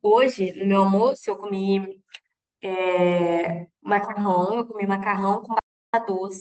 hoje, no meu almoço, eu comi. É, macarrão, eu comi macarrão com doce.